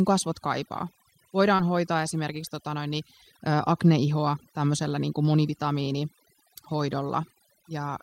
kasvot kaipaa. Voidaan hoitaa esimerkiksi tota noin, niin, akneihoa tämmöisellä niin kuin monivitamiini hoidolla. Ja,